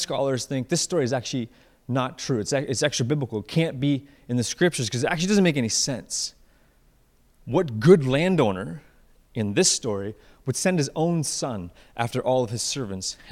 scholars think this story is actually not true. It's, it's extra biblical. It can't be in the scriptures because it actually doesn't make any sense. What good landowner in this story would send his own son after all of his servants